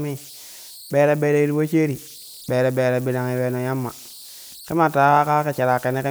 ɓere ɓerei ti po shaari ɓere ɓere birangi uleno yamma ke maa teka ka ke shari ken ken